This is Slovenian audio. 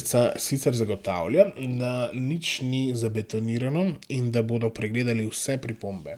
sicer zagotavlja, da nič ni zabetonirano in da bodo pregledali vse pripombe.